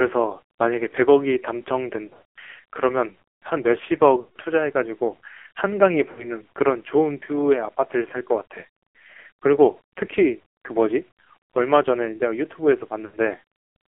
그래서 만약에 100억이 당첨된다? 그러면 한 몇십억을 투자해가지고 한강이 보이는 그런 좋은 뷰의 아파트를 살 것 같아. 그리고 특히 그 뭐지? 얼마 전에 내가 유튜브에서 봤는데